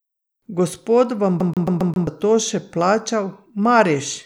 Gospod vam to še plačal, Mariš!